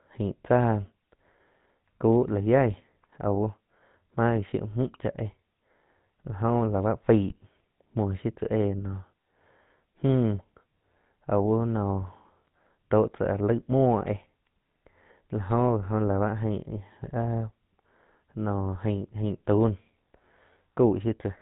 aing tzáh kau la yaig aug máig shiu ju cha éh la jo gi la báh faig muoh shiu tzá éh noh mju au noh to chá áh laig mhuo éh la go gi oh la báh aing no ain ain tuah noh cau shiu tzáh